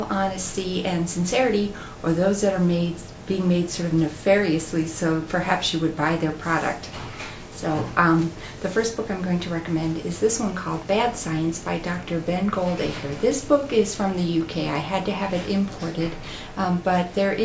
honesty and sincerity or those that are made being made sort of nefariously so perhaps you would buy their product. So um, the first book I'm going to recommend is this one called Bad Science by Dr. Ben Goldacre. This book is from the UK. I had to have it imported, um, but there